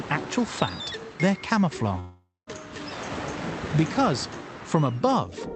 actual fact their camouflage. Because from above.